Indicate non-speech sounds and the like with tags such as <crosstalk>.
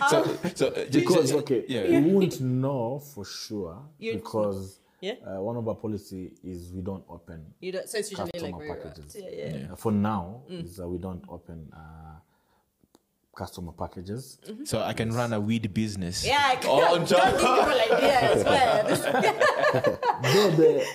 um, so, so uh, because okay, yeah. you won't know for sure because yeah. Uh, one of our policy is we don't open. You don't. So it's usually like packages. Yeah, yeah, yeah, uh, For now, mm. is that we don't open. Uh, customer packages. Mm-hmm. So I can yes. run a weed business. Yeah, I <laughs> can. Oh, on job. ideas. Well. <laughs> the,